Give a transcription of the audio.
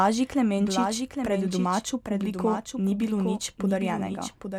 Blaži Klemenčič pred domačo publiko ni bilo nič